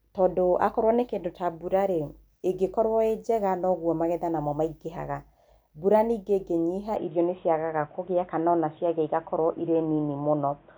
tondũ akorwo nĩ kĩndũ ta mbura-rĩ, ĩngĩkorwo ĩ njega noguo magetha maingĩhaga, mbura ningĩ ĩngĩnyiha irio nĩciagaga kũgĩa kana ona ningĩ ciagĩa nĩikoragwo irĩ nini mũno.